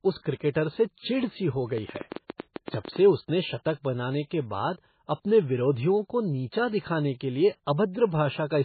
उस क्रिकेटर से चिढ़ सी हो गई है जबसे उसने शतक बनाने के बाद अपने विरोधियों को नीचा दिखाने के लिए अभद्र भाषा का